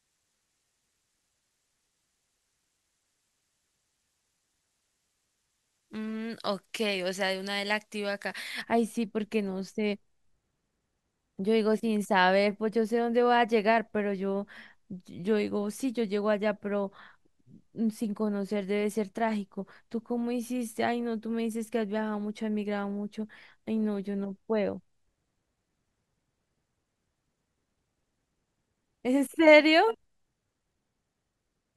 Mm, ok, o sea, de una vez la activo acá. Ay, sí, porque no sé, yo digo sin saber, pues yo sé dónde voy a llegar, pero yo, yo digo, sí, yo llego allá, pero mm, sin conocer debe ser trágico. ¿Tú cómo hiciste? Ay, no, tú me dices que has viajado mucho, has migrado mucho. Ay, no, yo no puedo. ¿En serio?